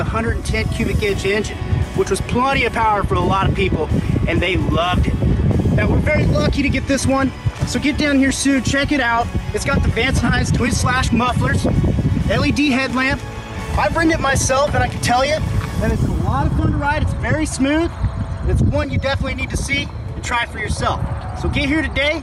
a 110 cubic inch engine, which was plenty of power for a lot of people, and they loved it. Now, we're very lucky to get this one, so get down here soon, check it out. It's got the Vance Hines twin slash mufflers, LED headlamp. I've ridden it myself, and I can tell you that it's a lot of fun to ride. It's very smooth. It's one you definitely need to see and try for yourself. So get here today